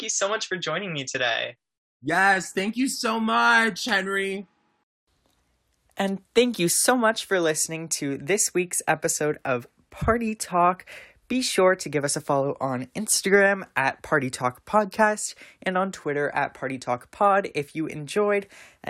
you so much for joining me today. Yes, thank you so much, Henry. And thank you so much for listening to this week's episode of Party Talk. Be sure to give us a follow on Instagram at Party Talk Podcast and on Twitter at Party Talk Pod if you enjoyed,